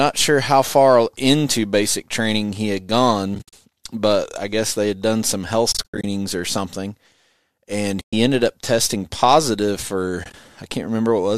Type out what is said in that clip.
not sure how far into basic training he had gone, but I guess they had done some health screenings or something. And he ended up testing positive for, I can't remember what it was.